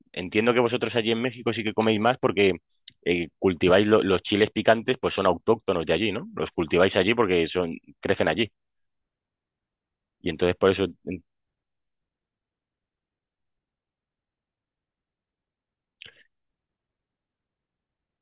entiendo que vosotros allí en México sí que coméis más porque eh, cultiváis lo- los chiles picantes, pues son autóctonos de allí, ¿no? Los cultiváis allí porque son, crecen allí. Y entonces por eso, en-